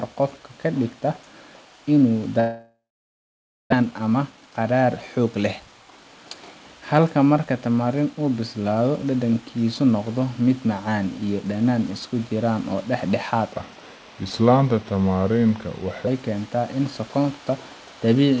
qofka ka dhigta inuu ama qadhaadh xoog leh. Halka marka tamarind uu bislaado, dhadhankiisu noqdo mid macaan iyo dhanaan isku jira oo dhexdhexaad ah. Bislaanta tamarind ka waxay keentaa in sonkorta dabiiciga